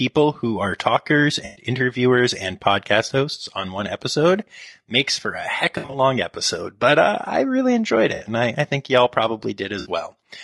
people who are talkers and interviewers and podcast hosts on one episode makes for a heck of a long episode, but uh, I really enjoyed it, and I, I think y'all probably did as well.